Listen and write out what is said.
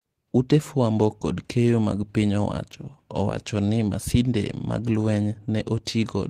Ute fwambo kod keyo mag piny owacho owachoni masinde mag lweny ne otii godo